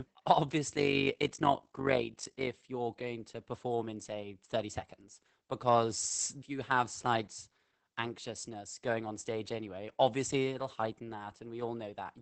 obviously, it's not great if you're going to perform in, say, 30 seconds because if you have slight anxiousness going on stage anyway, obviously it'll heighten that, and we all know that.